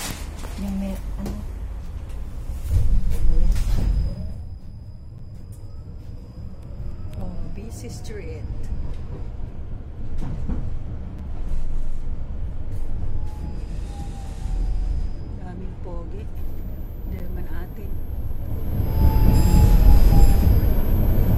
Eh. street.